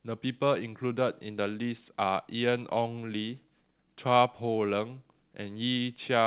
the people included in the list are Ian Ong Li Chua Poh Leng and Yee Chia